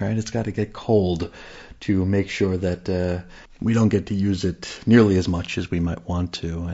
right? It's got to get cold to make sure that uh, we don't get to use it nearly as much as we might want to.